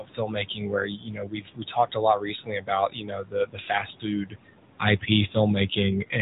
filmmaking where you know we've we talked a lot recently about you know the the fast food IP filmmaking.